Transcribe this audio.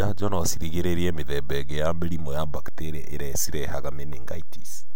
Njanjo no cirigĩrĩrie mĩthemba ĩngĩ ya mĩrimũ ya bacterio iria cirehaga menengitis.